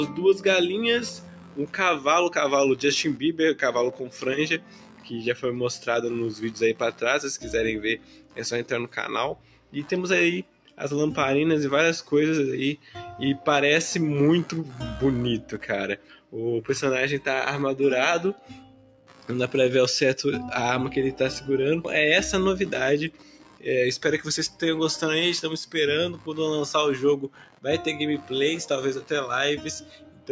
duas galinhas um cavalo, cavalo Justin Bieber, cavalo com franja, que já foi mostrado nos vídeos aí para trás, se quiserem ver, é só entrar no canal. E temos aí as lamparinas e várias coisas aí e parece muito bonito, cara. O personagem tá armadurado, não dá pra ver ao certo a arma que ele tá segurando. É essa novidade é, espero que vocês tenham gostado aí. Estamos esperando quando lançar o jogo. Vai ter gameplays, talvez até lives. Então